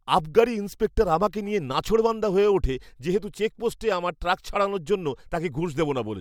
আবগারি ইনস্পেক্টর আমাকে নিয়ে নাছোড়বান্দা হয়ে ওঠে যেহেতু চেকপোস্টে আমার ট্রাক ছাড়ানোর জন্য তাকে ঘুষ দেব না